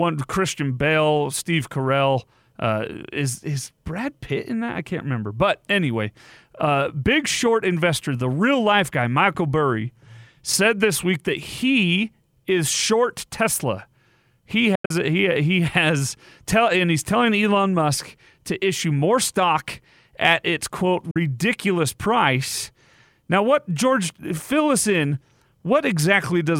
Christian Bale, Steve Carell. Uh, is is Brad Pitt in that? I can't remember. But anyway, uh, big short investor, the real life guy, Michael Burry, said this week that he is short Tesla. He has he he has tell and he's telling Elon Musk to issue more stock at its quote ridiculous price. Now, what George fill us in? What exactly does